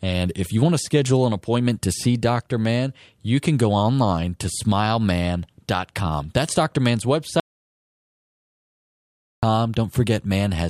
And if you want to schedule an appointment to see Dr. Mann, you can go online to smilemann.com. That's Dr. Mann's website, Don't forget, Mann has